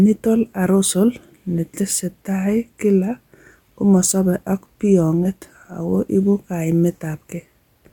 Genital arousal netesetai kila komosobe ak biyong'et ako ibu kaimet ab ge